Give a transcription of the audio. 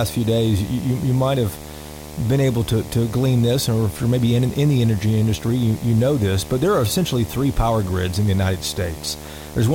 few days, you you might have been able to, to glean this, or if you're maybe in, in the energy industry, you, you know this, but there are essentially three power grids in the United States. There's one